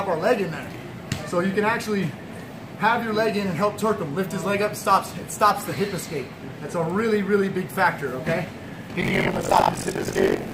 our leg in there. So you can actually have your leg in and help Turkum lift his leg up. Stops it stops the hip escape. That's a really really big factor. Okay, being able to stop his hip escape and